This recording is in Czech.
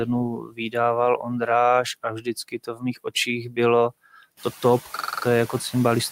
Skanzenu vydával Ondráž a vždycky to v mých očích bylo to top, kam se jako cymbalista